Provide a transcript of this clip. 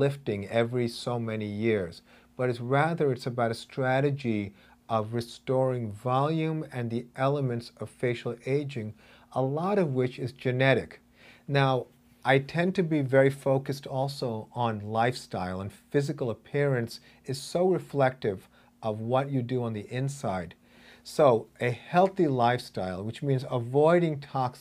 lifting every so many years, but it's rather it's about a strategy of restoring volume and the elements of facial aging, a lot of which is genetic. Now, I tend to be very focused also on lifestyle and physical appearance is so reflective of what you do on the inside. So a healthy lifestyle, which means avoiding toxins